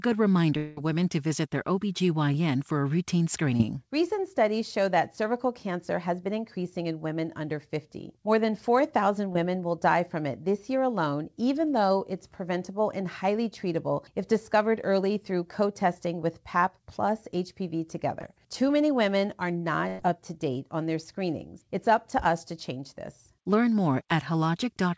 good reminder women to visit their OBGYN for a routine screening. Recent studies show that cervical cancer has been increasing in women under 50. More than 4,000 women will die from it this year alone, even though it's preventable and highly treatable if discovered early through co testing with PAP plus HPV together. Too many women are not up to date on their screenings. It's up to us to change this. Learn more at hologic.com